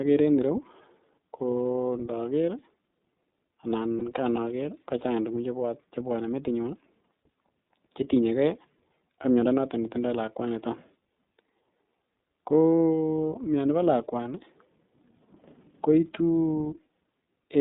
okere en ireu ko ndoker ih ana kanoker ih ko chang tuguk chebwone metinyun chetinye gee ak miondo noton netindoo lakwaniton. Ko mioni bo lakwani ko itu